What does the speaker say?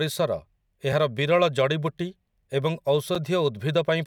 ପରିସର ଏହାର ବିରଳ ଜଡ଼ିବୁଟି ଏବଂ ଔଷଧୀୟ ଉଦ୍ଭିଦ ପାଇଁ